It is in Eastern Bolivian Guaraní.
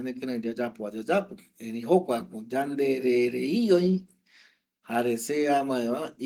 yayapova yayapo erëi jokua ko yande rerei öi jare se amaeva